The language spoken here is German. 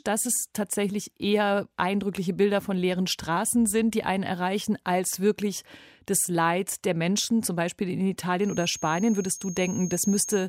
dass es tatsächlich eher eindrückliche Bilder von leeren Straßen sind, die einen erreichen, als wirklich des Leids der Menschen, zum Beispiel in Italien oder Spanien? Würdest du denken, das müsste